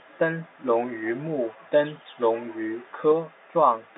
灯笼鱼目灯笼鱼科壮